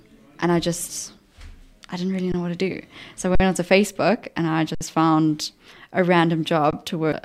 and I just, I didn't really know what to do. So I went onto Facebook and I just found a random job to work